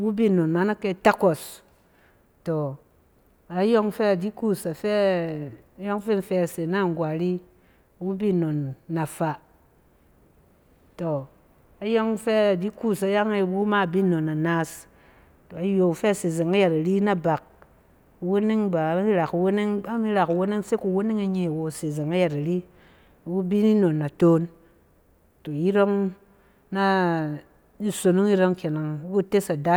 iwu bi nnon ma na kai takwas. Tↄ, ayↄng fɛ di kus afɛ-ayↄng fin fɛ ase na angwari wu bi nnon nafaa. Tↄ ayↄng fɛ di kus ayang e iwu ma abi nnon nanaas. Ayo fɛ se zang nyɛt ari a bak kuweneng ba a ra kuweneng, ami ra kuweneng se kuweneng e nye awo ase zeng na yɛt ari, iwu bi ni nnon natoon. Tↄ iyit ↄng na-ni sonong yit ↄng kenang ni kutes ada